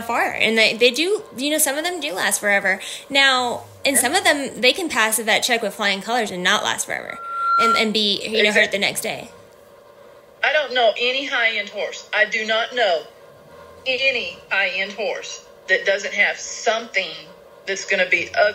NFR, and they they do you know some of them do last forever now, and some of them they can pass a vet check with flying colors and not last forever, and and be you know exactly. hurt the next day. I don't know any high end horse. I do not know any high end horse that doesn't have something that's going to be